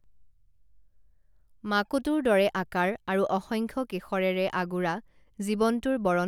মাকোটোৰ দৰে আকাৰ আৰু অসংখ্য কেশৰেৰে আগুৰা জীৱটোৰ বৰণ